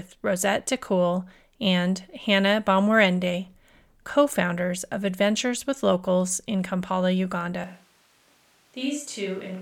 with Rosette DeCool and Hannah Balmorende, co founders of Adventures with Locals in Kampala, Uganda. These two